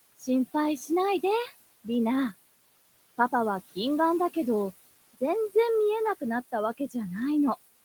心配しないでリナパパは近眼だけど全然見えなくなったわけじゃないの